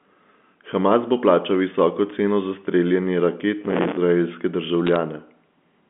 Hamas bo plačal visoko ceno za streljanje raket na izraelske državljane.